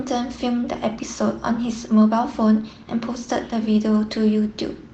intern filmed the episode on his mobile phone and posted the video to YouTube